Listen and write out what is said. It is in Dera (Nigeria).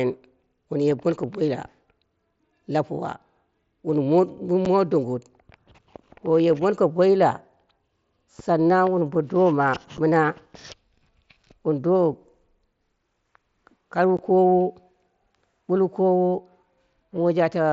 wunye bonka boila lapuwa wun wum moot dongngɨt, boyue bonko boila sannan wun bo doma mɨna wundo kau kowo wun kowo lowoije ato